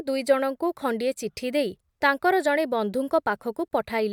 ଦୁଇଜଣଙ୍କୁ, ଖଣ୍ଡିଏ ଚିଠି ଦେଇ, ତାଙ୍କର ଜଣେ ବନ୍ଧୁଙ୍କ ପାଖକୁ ପଠାଇଲେ